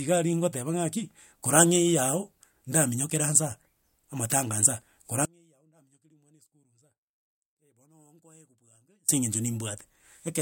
iga aria goteba ng'aki, kora ng'a eye yago ndaminyokera nsaa, amatanga nsaa. Kora ase eng'encho nimbwate. Ekero